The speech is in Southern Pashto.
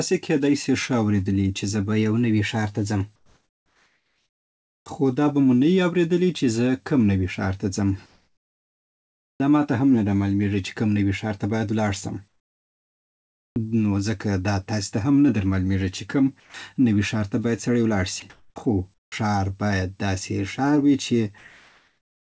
تاسی کیدای سی ښه اوریدلی یی چی زه یوه نوی ښار ته ځم خو دا به مو نه وی اوریدلی چی زه کم نوی ښار ته ځم دا ماته هم نه رامعلومیږی جی زه باید کم نوی ښار ته ولاړ سم نو ځکه دا تاسی ته هم نه در معلومیږی چی کم نوی ښار ته باید سړی ولاړ سی خو ښار باید داسی ښار وی چی